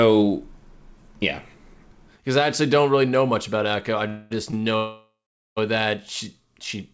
So, yeah, because I actually don't really know much about Echo. I just know that she she